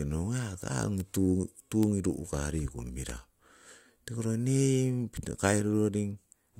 nohungung ongi tuu ru'kah mirahu, ro neying kairuroring